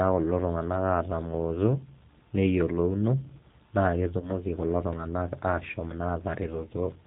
kulo tunganak atamoto neyieolouno naa ketumoki kulo tunganak ashom naa ataretoto